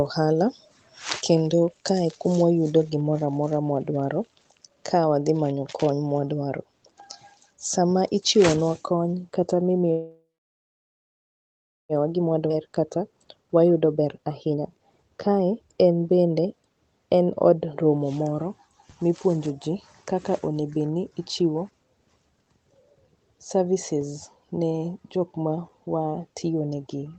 ohala, kendo kae e kumwa yudo gimora mora mwa dwaro ka wadhi manyo kony mwa dwaro. Sama ichiwo nwa kony kata mimiyowa gimwadwaro, ber kata wayudo ber ahinya. Kae en bende en od romo moro, mipuonjo ji kaka oneg obed ni ichiwo services ne jok ma watiyo negi